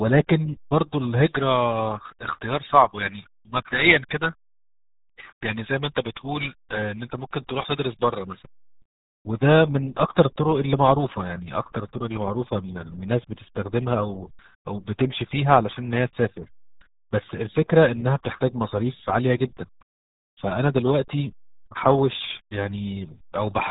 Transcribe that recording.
ولكن برضو الهجره اختيار صعب يعني مبدئيا كده يعني زي ما انت بتقول آه، ان انت ممكن تروح تدرس بره مثلا وده من اكتر الطرق اللي معروفه يعني اكتر الطرق اللي معروفه إن الناس بتستخدمها او او بتمشي فيها علشان ان هي تسافر بس الفكره انها بتحتاج مصاريف عاليه جدا فانا دلوقتي بحوش يعني او